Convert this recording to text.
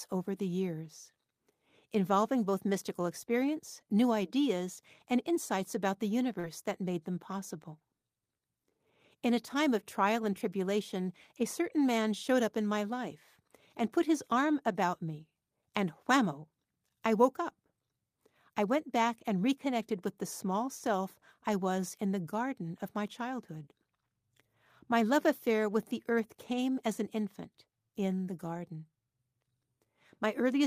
over the years, involving both mystical experience, new ideas, and insights about the universe that made them possible. In a time of trial and tribulation, a certain man showed up in my life and put his arm about me, and whammo, I woke up. I went back and reconnected with the small self I was in the garden of my childhood. My love affair with the earth came as an infant in the garden. My earliest